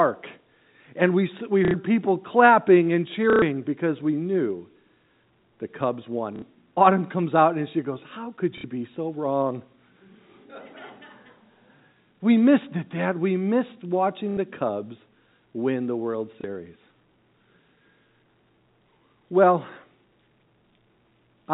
Park, and we, we heard people clapping and cheering because we knew the Cubs won. Autumn comes out and she goes, How could you be so wrong? We missed it, Dad. We missed watching the Cubs win the World Series. Well,